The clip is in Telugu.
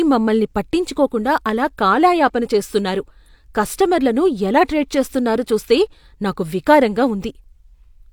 మమ్మల్ని పట్టించుకోకుండా అలా కాలాయాపన చేస్తున్నారు, కస్టమర్లను ఎలా ట్రీట్ చేస్తున్నారో చూస్తే నాకు వికారంగా ఉంది.